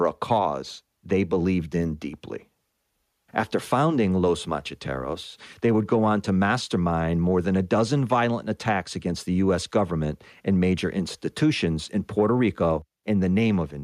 a cause they believed in deeply. After founding Los Macheteros, they would go on to mastermind more than a dozen violent attacks against the U.S. government and major institutions in Puerto Rico in the name of